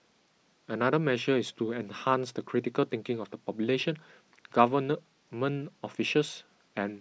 another measure is to enhance the critical thinking of the population government officials and